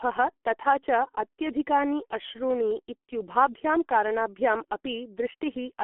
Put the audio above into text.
तथा च अत्यधिकानि अश्रूणि इत्युभाभ्यां कारणाभ्याम् अपि दृष्टिः